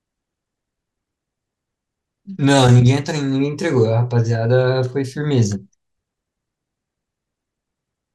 Não, ninguém, entra- ninguém entregou. A rapaziada foi firmeza.